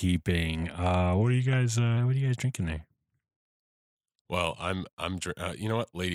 housekeeping. Uh, what are you guys? Uh, what are you guys drinking there? Well, I'm I'm uh, you know what, ladies